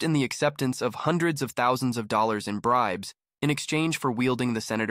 in the acceptance of hundreds of thousands of dollars in bribes in exchange for wielding the senator's